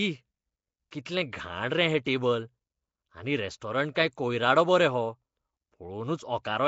कितलें घाण रे हें टेबल. आनी रॅस्टॉरंट काय कोयरा डबो रे हो. पळोवनूच ओंकारो